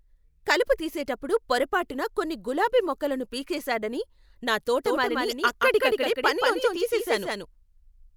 కలుపు తీసేటప్పుడు పొరపాటున కొన్ని గులాబీ మొక్కలను పీకేసాడని నా తోటమాలిని అక్కడికక్కడే పనిలోంచి తీసేసాను.